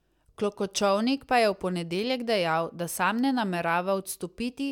Klokočovnik pa je v ponedeljek dejal, da sam ne namerava odstopiti,